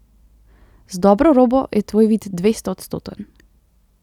Z dobro robo je tvoj vid dvestoodstoten.